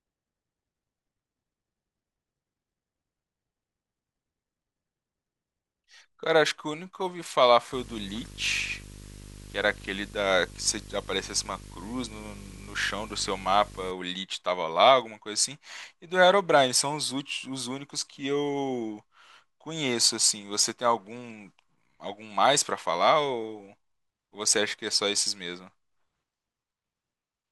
Cara, acho que o único que eu ouvi falar foi o do Lich, que era aquele da que se aparecesse uma cruz no, no chão do seu mapa, o Lich tava lá, alguma coisa assim. E do Herobrine, são os, ulti- os únicos que eu Conheço, assim. Você tem algum algum mais pra falar ou você acha que é só esses mesmo?